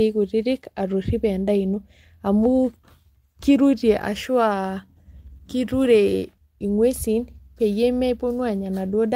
kutitik atoripie endaa ino. Amu kirutie ashu a kiturie inguesin peyie meponu aanya enaduo